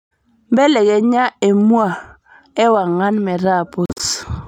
mbelekenya emua ewang'an metaa pus